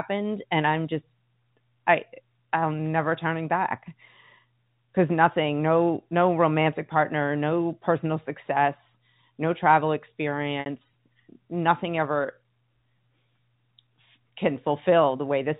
happened. And I'm just I I'm never turning back. Cause nothing, no, no romantic partner, no personal success, no travel experience, nothing ever can fulfill the way this